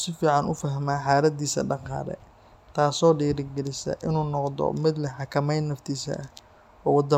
si fiican u fahmaa xaaladdiisa dhaqaale, taasoo dhiirrigelisa in uu noqdo mid leh xakameyn naftiisa ah. Ugu